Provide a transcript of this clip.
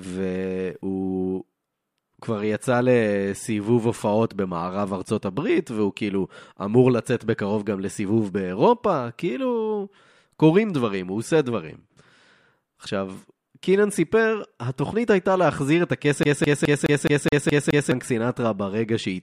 והוא כבר יצא לסיבוב הופעות במערב ארצות הברית, והוא כאילו אמור לצאת בקרוב גם לסיבוב באירופה, כאילו קורים דברים, הוא עושה דברים. עכשיו, קינן סיפר, התוכנית הייתה להחזיר את הכסף לפרנק סינטרה ברגע